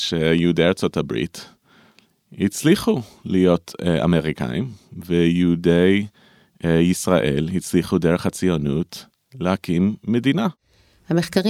שיהודי ארצות הברית הצליחו להיות אה, אמריקאים, ויהודי ישראל הצליחו דרך הציונות להקים מדינה. המחקרים